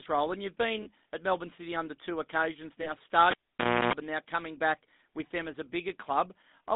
role, and you've been at Melbourne City under two occasions now, starting and now coming back with them as a bigger club. I